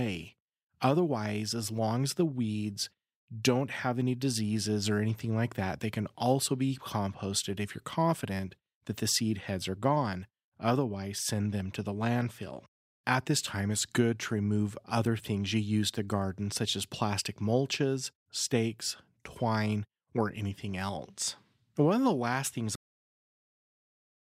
away. Otherwise, as long as the weeds don't have any diseases or anything like that, they can also be composted if you're confident that the seed heads are gone. Otherwise, send them to the landfill. At this time, it's good to remove other things you use to garden, such as plastic mulches, stakes, twine, or anything else one of the last things